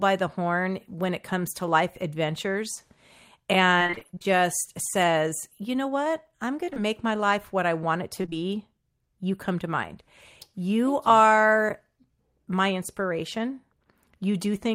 by the horn when it comes to life adventures, and just says, you know what? I'm going to make my life what I want it to be. You come to mind. You, you are my inspiration. You do things